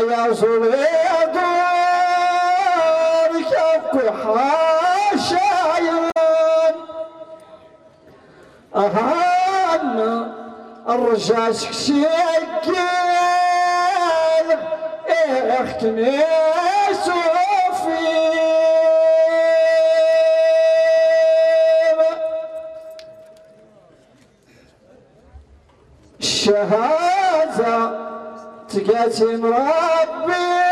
ايا زويد كبك حاشاين اهان الرجاج شكل إيه، اختنين الشهادة تقاتي ربي